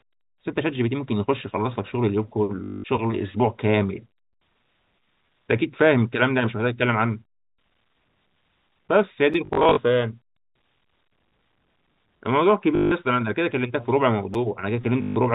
بس انت شات جي بي تي ممكن يخش يخلص لك شغل اليوم كله شغل اسبوع كامل انت اكيد فاهم الكلام ده انا مش محتاج اتكلم عنه بس هي دي الخلاصه يعني الموضوع كبير اسطى انا كده كلمتك في ربع الموضوع انا كده كلمتك في ربع